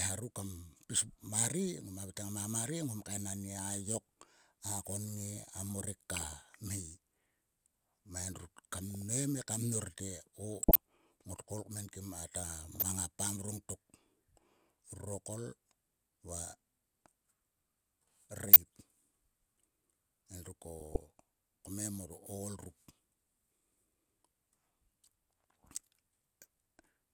ruk kam pis mare. Ngoma havai te ngoma mare. ngom kaen onieruk a yok. a konnge. a morek ka mhe. Ma endruk kam me mar kam mnor te. o ngot koul kmenkim a mang a pam vrongtok. Rurokol va ireip. endruk o. kmem o ool ruk.